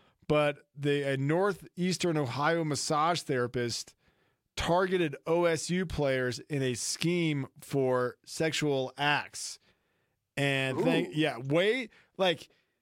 But the a northeastern Ohio massage therapist targeted OSU players in a scheme for sexual acts. And thank, yeah, way like